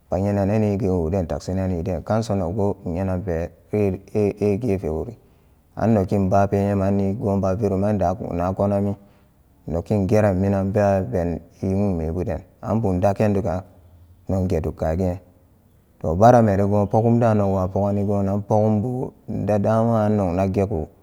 ba nyenanane geunwu taksinaniden ganso nogbo in nyenan pe e-egefewo annongin ba pe nyemanni goban vikumandaa-na konami nokin geran minan baben e wumebuden an bumnagen dugan noggeduk kagen to bara mengo pogumden nowa pogani gonan pogumbu de damaran nognaggeku